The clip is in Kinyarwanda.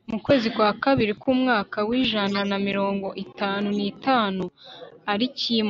mu kwezi kwa kabiri k'umwaka w'ijana na mirongo itanu n'itanu, alikimu